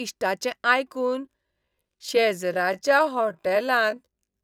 इश्टांचें आयकून शेजराच्या होटॅलांत